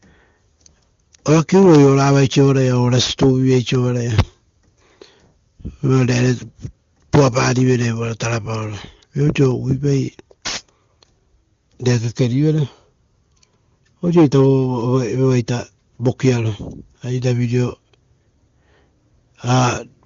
ora kiuroi oraa vai sovaraia o, rasituu vi vai sovaraia. Uva rerave pua parivere evora tara paoro. Viapau oiso uvuipa rera kekeri vere, oiso ita evoa vokiaro, ari ravireo a-